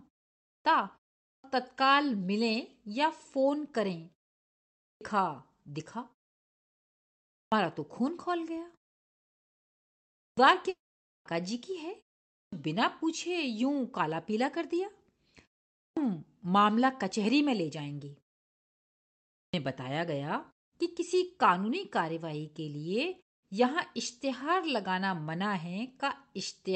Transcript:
पता तत्काल मिलें या फोन करें लिखा दिखा हमारा तो खून खोल गया दीवार क्या काका जी की है बिना पूछे यूं काला पीला कर दिया हम मामला कचहरी में ले जाएंगे हमें बताया गया कि किसी कानूनी कार्यवाही के लिए यहाँ इश्तेहार लगाना मना है का